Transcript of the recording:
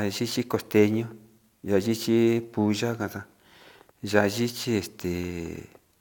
ichi costeño ya'a ichi pulla ya'a ichi este